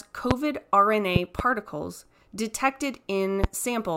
COVID RNA particles detected in samples